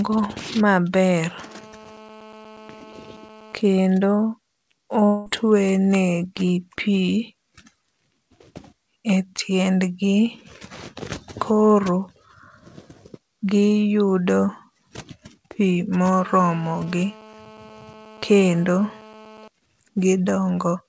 maber kendo otwe negi pi e tiendgi koro giyudo pi moromo gi kendo gidongo